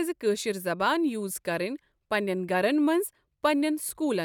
کٲشر زبان یوٗز کَرٕنۍ پنٛنٮ۪ن گرن منٛز پنٛنٮ۪ن سکوٗلن